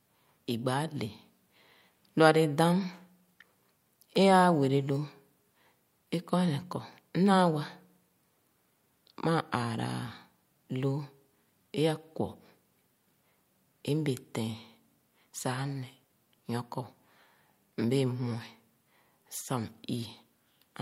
i gbaa le Lo àlè dam é àà unere loo, é kɔ ā neh kɔ, mdaa wa, maa aaralōō ē akwo é m’bee tɛɛn sah a’neh nyor kɔ m’bēē mue sah m’ii, mwh